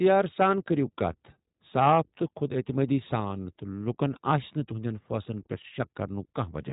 اختیار سان كرِیو كتھ ، صاف تہٕ خودعتمٲدی سان تہٕ لوٗكن آسہِ نہٕ تٗہندین فٲصلن پیٹھ شك كرنٗك كانہہ وجہہ